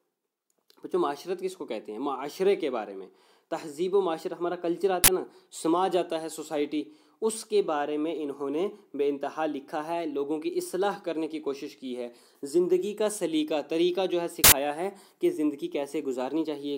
बच्चों माशरत किसको कहते हैं माशरे के बारे में तहजीब व माशरा हमारा कल्चर आता है ना समाज आता है सोसाइटी उसके बारे में इन्होंने बेानतहा लिखा है लोगों की असलाह करने की कोशिश की है ज़िंदगी का सलीका तरीका जो है सिखाया है कि ज़िंदगी कैसे गुजारनी चाहिए